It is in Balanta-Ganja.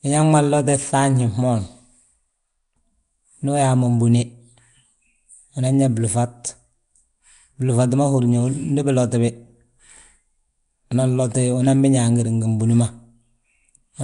biñaŋ ma nloti fŧafñi fmoon, ndu yaa mo mbune, unan yaa blúfat, blúfat ma húrin yaa ndi biloti bi. Unan bi ñangir ngi mbunu ma,